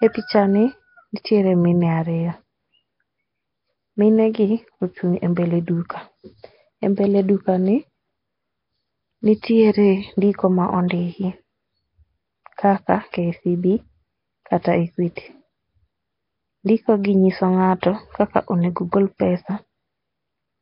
E pichani nitiere mine ariyo, minegi ochung' e mbele duka. E mbele dukani nitiere ndiko ma ondiki kaka KCB,kata Equity. Ndikogi nyiso ng'ato kaka onego ogol pesa